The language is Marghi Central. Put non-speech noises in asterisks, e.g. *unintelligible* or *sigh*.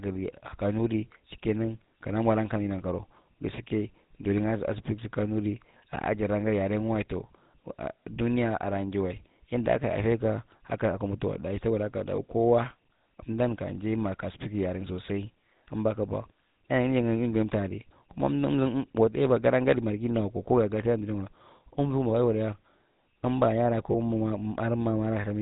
givi kanuri shikke nang molong kami nankaro giske durinyae a speak tu kanuri a’a jara daa ngadi yarenwa tow *hesitation* dunia adaa jew’ae yenda aka haifeka hakka akayi mutuwa dayi saboda haka da kowa emdan kaje ma ka speak yaren sosai in bahakaba inja ninigi tam; adi kuma *unintelligible* wateva gadaa gadi margidan wakwa koagasaaduringwa unvi mwaka dia emba yara ko mamara